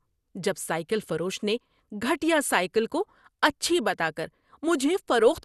جب سائیکل فروش نے گھٹیا سائیکل کو اچھی بتا کر مجھے فروخت